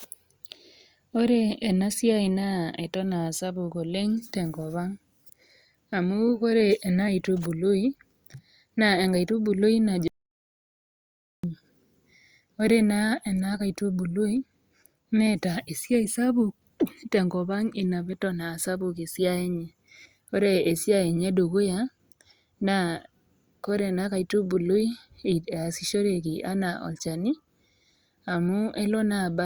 Ore enasiai naa eton aasapuk oleng tenkopang amu ore ena aitubului naa enkaitubului najo . Ore naa enaitubului neeta esiai sapuk tenkopang inapeton aasapuk esiai enye . Ore esiai enye edukuya naa ore ena aitubului naa easishoreki anaa olchani amu elo naa abak